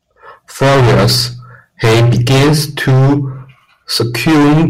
Furious, he begins to succumb